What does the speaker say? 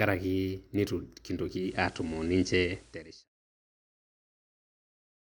tenkarake nitu nkitoki aatumo oninche terishata naje.